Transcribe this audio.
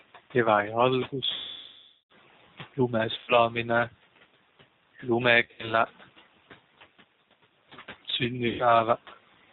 Keväjä algus, lumõ sulaminõ, lumõkelläq.